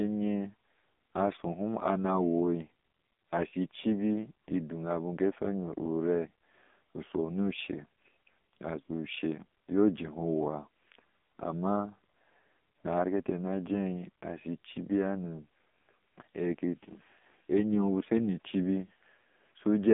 enyee aso hum ana wo ashi icibi in doŋ abom kefan yir urai a sho ni ushe a su ushe yɔ jehu awoó amma narke te na jee ashi icibi hano yekituk eyaŋwoo shujee